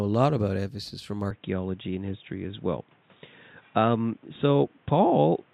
a lot about Ephesus from archaeology and history as well. Um, so Paul